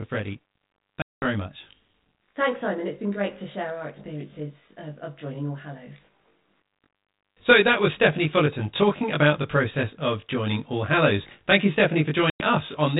Freddie. Thank very much. Thanks, Simon. It's been great to share our experiences of, of joining All Hallows. So that was Stephanie Fullerton talking about the process of joining All Hallows. Thank you, Stephanie, for joining us on